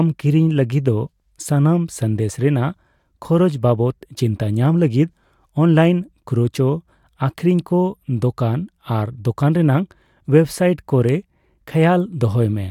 ᱠᱤᱨᱤᱧ ᱞᱟᱹᱜᱤᱫᱚᱜ ᱥᱟᱱᱟᱢ ᱥᱟᱸᱫᱮᱥ ᱨᱮᱱᱟᱜ ᱠᱷᱚᱨᱚᱪ ᱵᱟᱵᱚᱛ ᱪᱤᱱᱛᱟᱹ ᱧᱟᱢ ᱞᱟᱹᱜᱤᱫ ᱚᱱᱞᱟᱭᱤᱱ ᱠᱷᱩᱪᱨᱳ ᱟᱠᱷᱨᱤᱧ ᱠᱚ, ᱫᱳᱠᱟᱱ ᱟᱨ ᱫᱳᱠᱟᱱ ᱨᱮᱱᱟᱜ ᱳᱭᱮᱵᱥᱟᱭᱤᱴ ᱠᱚᱨᱮ ᱠᱷᱮᱭᱟᱞ ᱫᱚᱦᱚᱭ ᱢᱮ